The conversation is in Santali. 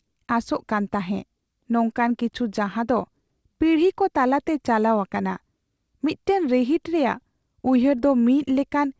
ᱟᱥᱚᱜ ᱠᱟᱱ ᱛᱟᱦᱮᱸ , ᱱᱚᱝᱠᱟᱱ ᱠᱤᱪᱷᱩ ᱡᱟᱦᱟᱸᱫᱚ ᱯᱤᱲᱦᱤ ᱠᱚ ᱛᱟᱞᱟᱛᱮ ᱪᱟᱞᱟᱣ ᱟᱠᱟᱱᱟ ᱾ ᱢᱤᱫᱴᱟᱝ ᱨᱤᱦᱤᱴ ᱨᱮᱭᱟᱜ ᱩᱭᱦᱟᱹᱨ ᱫᱚ ᱢᱤᱫ ᱞᱮᱠᱟᱱ